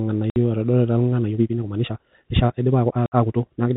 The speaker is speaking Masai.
ing'anayio idipa aakuto naa kidim